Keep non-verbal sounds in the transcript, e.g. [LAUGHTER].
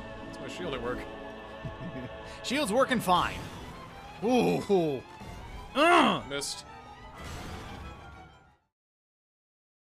it's my shield at work. [LAUGHS] Shield's working fine. Ooh. Uh! Missed. Please don't fall off